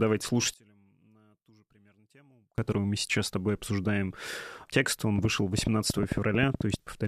слушателям на ту же примерно тему, которую мы сейчас с тобой обсуждаем, текст. Он вышел 18 февраля, то есть, повторюсь,